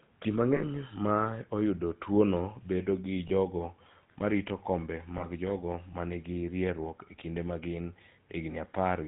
Ji mang�eny ma oyudo tuo no bedo gi jogo ma rito kombe mag jogo ma nigi rieruok e kinde ma gin higni apar